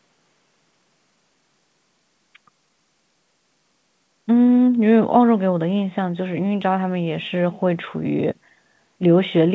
嗯，因为澳洲给我的印象就是，因为你知道他们也是会处于留学